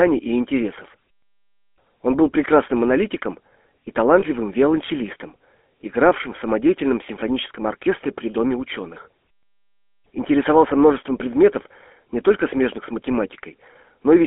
и интересов. Он был прекрасным аналитиком и талантливым виолончелистом, игравшим в самодеятельном симфоническом оркестре при Доме ученых. Интересовался множеством предметов, не только смежных с математикой – но и